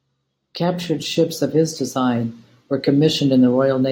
Captured ships of his design were commissioned in the Royal